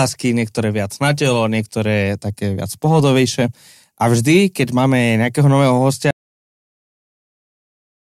otázky, niektoré viac na telo, niektoré také viac pohodovejšie. A vždy, keď máme nejakého nového hostia, veľmi